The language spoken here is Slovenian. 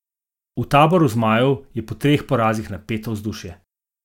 V taboru zmajev je po treh porazih napeto vzdušje.